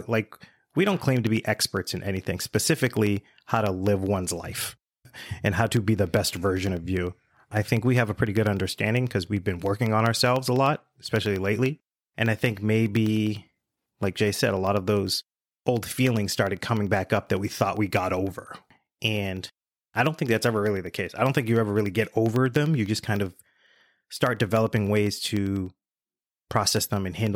like we don't claim to be experts in anything, specifically how to live one's life and how to be the best version of you. I think we have a pretty good understanding because we've been working on ourselves a lot, especially lately. And I think maybe, like Jay said, a lot of those old feelings started coming back up that we thought we got over. And I don't think that's ever really the case. I don't think you ever really get over them. You just kind of start developing ways to process them and handle